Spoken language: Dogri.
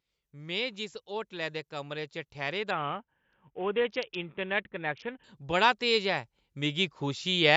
में जिस होटलै दे कमरे च ठैह्‌रे दा आं, ओह्दे च इंटरनैट्ट कनैक्शन बड़ा तेज ऐ। मिगी खुशी